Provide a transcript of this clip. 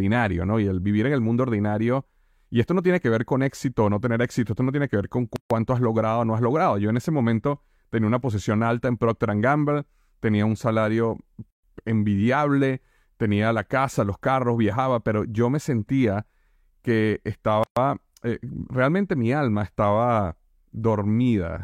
ordinario, ¿no? Y el vivir en el mundo ordinario, y esto no tiene que ver con éxito o no tener éxito, esto no tiene que ver con cuánto has logrado o no has logrado. Yo en ese momento tenía una posición alta en Procter Gamble, tenía un salario envidiable, tenía la casa, los carros, viajaba, pero yo me sentía que estaba, eh, realmente mi alma estaba dormida,